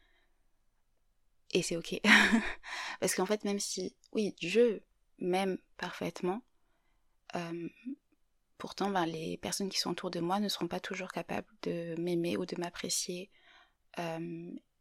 Et c'est ok. Parce qu'en fait, même si, oui, je m'aime parfaitement, euh, pourtant, ben, les personnes qui sont autour de moi ne seront pas toujours capables de m'aimer ou de m'apprécier. Euh,